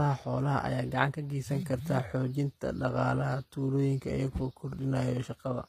xoolaha ayaa gacan ka geysan karta xoojinta dhaqaalaha tuulooyinka iyadoo kordhinaysa shaqada.